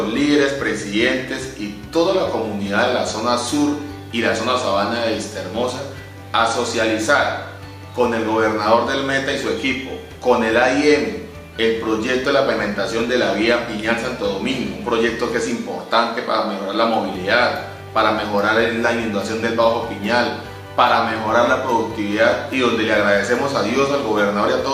los líderes, presidentes y toda la comunidad de la zona sur y la zona sabana de Vista a socializar con el gobernador del Meta y su equipo, con el AIM, el proyecto de la pavimentación de la vía Piñal Santo Domingo, un proyecto que es importante para mejorar la movilidad, para mejorar la inundación del Bajo Piñal, para mejorar la productividad y donde le agradecemos a Dios, al gobernador y a todo